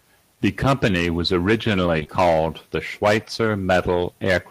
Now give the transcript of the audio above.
The company was originally called the Schweizer Metal